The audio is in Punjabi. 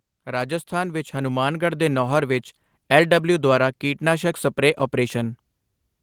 ਰਾਜਸਥਾਨ ਵਿੱਚ ਹਨੁਮਾਨਗੜ੍ਹ ਦੇ ਨੌਹਰ ਵਿੱਚ ਐੱਲਡਬਲਿਯਓੂ ਦੁਆਰਾ ਕੀਟਨਾਸ਼ਕ ਸਪਰੇਅ ਅਪਰੇਸ਼ਨ